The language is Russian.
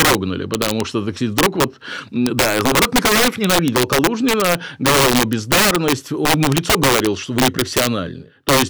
вздрогнули, потому что, так сказать, вдруг вот да, вот этот Николаев ненавидел Калужнина, говорил ему бездарность, он ему в лицо говорил, что вы непрофессиональны. То есть,